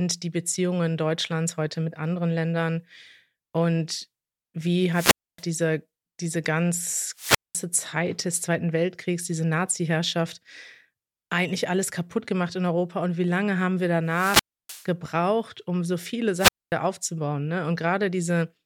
sind die Beziehungen Deutschlands heute mit anderen Ländern und wie diese, diese ganz Zeit des Zweiten Weltkriegs, diese Nazi-Herrschaft eigentlich alles kaputt gemacht in Europa und wie lange haben wir danach gebraucht, um so viele wieder aufzubauen. Ne? Und gerade diese